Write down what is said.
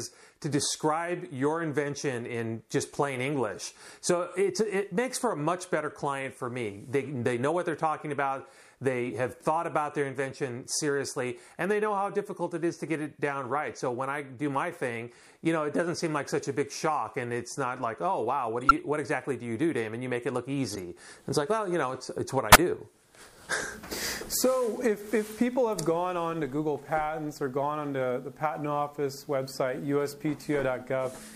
to describe your invention in just plain English. So it makes for a much better client for me. They, they know what they're talking about, they have thought about their invention seriously, and they know how difficult it is to get it down right. So when I do my thing, you know, it doesn't seem like such a big shock, and it's not like, oh wow, what do you, what exactly do you do, Damon? You make it look easy. It's like, well, you know, it's it's what I do. So if, if people have gone on to Google Patents or gone on to the Patent Office website, uspto.gov,